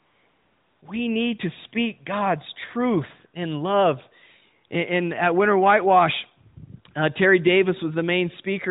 We need to speak God's truth in love. And at Winter Whitewash, uh, Terry Davis was the main speaker,